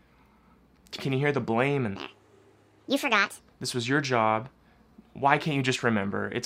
can you hear the blame in there? You forgot. This was your job. Why can't you just remember? It's